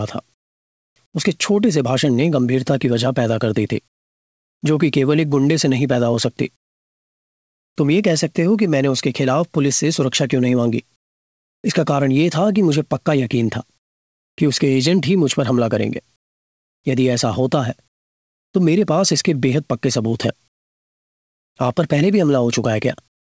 था उसके छोटे से भाषण ने गंभीरता की वजह पैदा कर दी थी जो कि केवल एक गुंडे से नहीं पैदा हो सकती तुम ये कह सकते हो कि मैंने उसके खिलाफ पुलिस से सुरक्षा क्यों नहीं मांगी इसका कारण यह था कि मुझे पक्का यकीन था कि उसके एजेंट ही मुझ पर हमला करेंगे यदि ऐसा होता है तो मेरे पास इसके बेहद पक्के सबूत हैं आप पर पहले भी हमला हो चुका है क्या